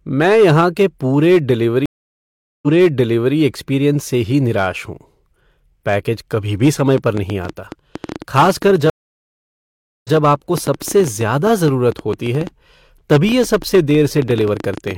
मैं यहाँ के पूरे डिलीवरी एक्सपीरियंस से ही निराश हूँ, पैकेज कभी भी समय पर नहीं आता, खासकर जब आपको सबसे ज़्यादा ज़रूरत होती है, तभी यह सबसे देर से डिलीवर करते